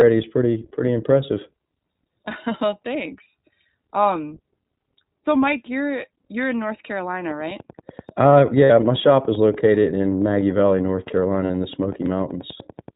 It's pretty pretty impressive. Thanks. Um, so Mike, you're you're in North Carolina, right? Uh, yeah, my shop is located in Maggie Valley, North Carolina, in the Smoky Mountains.